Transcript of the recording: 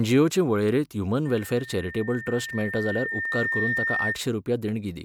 एनजीओचे वळेरेंत human welfare charitable trust मेळटा जाल्यार उपकार करून ताका आठशें रुपया देणगी दी.